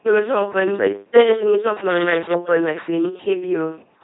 no is not open but as in he's not smiling but it's open like saying hey beau